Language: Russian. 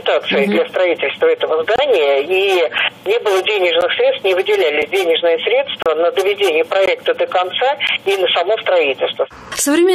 mm-hmm. для строительства этого здания, и не было денежных средств, не выделялись денежные средства на доведение проекта до конца и на само строительство. Современная